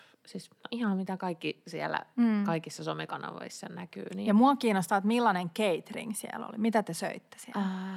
siis no ihan mitä kaikki siellä mm. kaikissa somekanavoissa näkyy. Niin. Ja mua kiinnostaa, että millainen catering siellä oli. Mitä te söitte siellä? Äh,